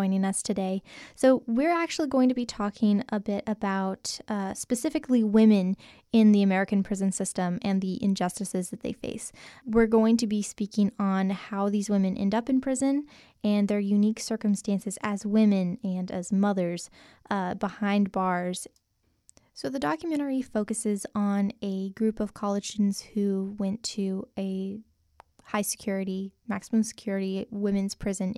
joining us today. So, we're actually going to be talking a bit about uh, specifically women in the American prison system and the injustices that they face. We're going to be speaking on how these women end up in prison and their unique circumstances as women and as mothers uh, behind bars so, the documentary focuses on a group of college students who went to a high security, maximum security women's prison